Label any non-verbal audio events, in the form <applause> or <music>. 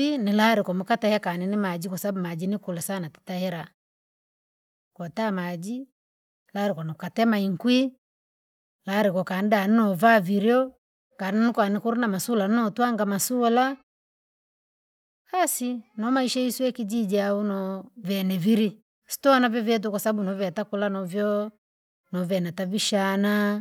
nilale ukamukateheka nini nimaji kwasababu maji nikula sana tutahera, kota maji! <noise> lalikuno ukatema inkwi, laliko ukanda novaa vilyo ukalinuka nukulna masula notwanga masula, <noise> basi nomaisha yesu yekijiji aunoo vene vili, sitona vyevyetu kwasababu noveta kula novyo. Nuve natabishana,